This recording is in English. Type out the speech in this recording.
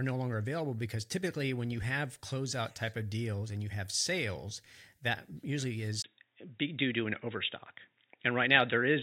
no longer available because typically when you have closeout type of deals and you have sales that usually is due to an overstock and right now there is